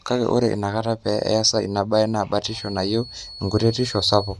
kake ore inakata pee eyasa inabae na batisho na neyau enkuretisho sapuk